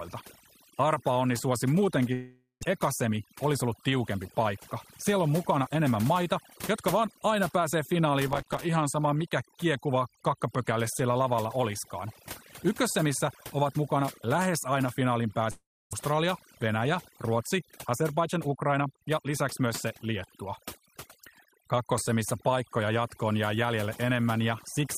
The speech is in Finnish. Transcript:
Arpa onni suosi muutenkin, ekasemi olisi ollut tiukempi paikka. Siellä on mukana enemmän maita, jotka vaan aina pääsee finaaliin, vaikka ihan sama mikä kiekuva kakkapökälle siellä lavalla oliskaan. Ykkössemissä ovat mukana lähes aina finaalin pääsevät Australia, Venäjä, Ruotsi, Azerbaidžan, Ukraina ja lisäksi myös se Liettua. Kakkossemissa paikkoja jatkoon jää jäljelle enemmän ja siksi